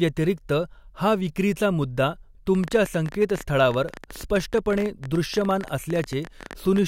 याव्यतिरिक्त, हा विक्रीचा मुद्दा तुमच्या संकेतस्थळावर स्पष्टपणे दृश्यमान असल्याचे सुनिश्चित